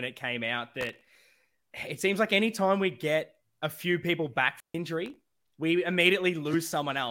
it came out that it seems like anytime we get a few people back injury, we immediately lose someone else.